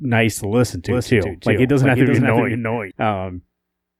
nice to listen to too. Like it doesn't have to be annoying. Um,